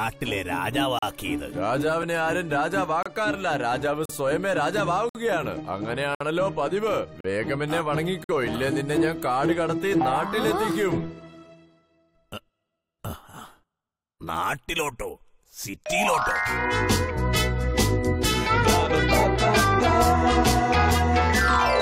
കാട്ടിലെ രാജാവാക്കിയത് രാജാവിനെ ആരും രാജാവാക്കാറില്ല രാജാവ് സ്വയമേ രാജാവാകുകയാണ് അങ്ങനെയാണല്ലോ പതിവ് വേഗം എന്നെ വണങ്ങിക്കോ ഇല്ലേ നിന്നെ ഞാൻ കാട് കടത്തി നാട്ടിലെത്തിക്കും നാട്ടിലോട്ടോ സിറ്റിയിലോട്ടോ